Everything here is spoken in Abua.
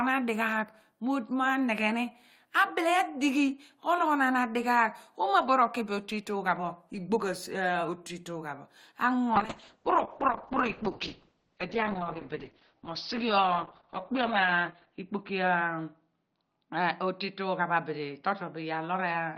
loghonaan adighaagh ma ni gheni abile a dighi olohonaan adighaagh oomo obuen roki bo otu iitugha pho igbogh otu iitugha pho ango ni kpuru kpuru kpuru ikpoki ku edi ango ghi bidi mo sighe okpiom ikpoki otu iitugha pha bidi toro toro bo iyaar lo